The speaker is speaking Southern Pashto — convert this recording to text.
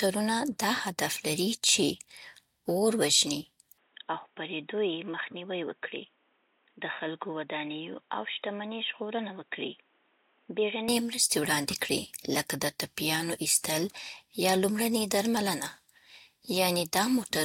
موټرونه دا هدف لري چې: اور وژني او خپرېدو یې مخنیوی وکړي. د خلکو، ودانیو او شتمنۍ ژغورنه وکړي. بیړنۍ مرستې وړاندې کړي لکه د ټپیانو ایستل یا لومړنۍ درملنه. یعنې، دا موټرونه